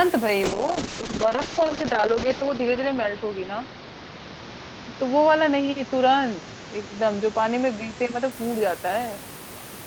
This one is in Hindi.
भाई वो उस बर्फ को आप से डालोगे तो वो धीरे धीरे मेल्ट होगी ना तो वो वाला नहीं तुरंत एकदम जो पानी में गिरते ही मतलब टूट जाता है